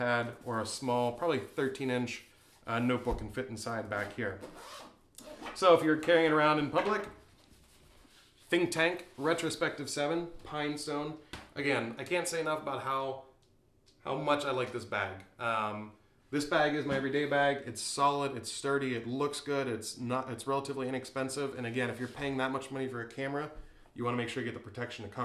iPad, or a small, probably 13 inch uh, notebook can fit inside back here. So if you're carrying it around in public, Think Tank, Retrospective 7, Pinestone. Again, I can't say enough about how how much I like this bag. Um, this bag is my everyday bag. It's solid, it's sturdy, it looks good, it's not it's relatively inexpensive. And again, if you're paying that much money for a camera, you want to make sure you get the protection to cover